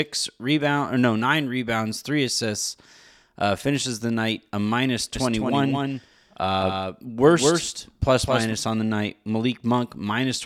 6 rebound or no, 9 rebounds, 3 assists. Uh, finishes the night a minus 21. Uh, worst plus minus on the night. Malik Monk minus